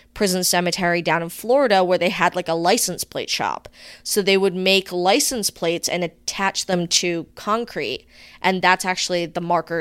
prison cemetery down in Florida where they had like a license plate shop. So they would make license plates and attach them to concrete. And that's actually the markers